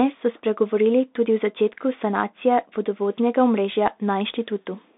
so spregovorili tudi o začetku sanacije vodovodnega omrežja na inštitutu.